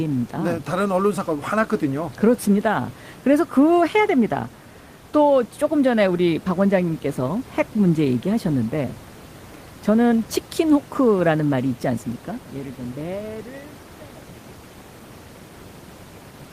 기회입니다. 네, 다른 언론사가 화났거든요. 그렇습니다. 그래서 그 해야 됩니다. 또 조금 전에 우리 박 원장님께서 핵 문제 얘기하셨는데 저는 치킨 호크라는 말이 있지 않습니까? 예를 들면 매를 흉내내는 닭. 네. 어, 미국에서